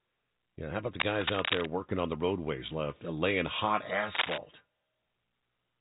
Yeah, how about the guys out there working on the roadways, laying hot asphalt